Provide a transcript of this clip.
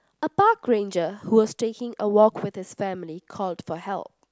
a park ranger who was taking a walk with his family called for help